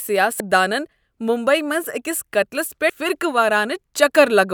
سیاست دانن ممبیی منٛز أکس قتلس پیٹھ فرقہٕ وارانہ چکر لگوو۔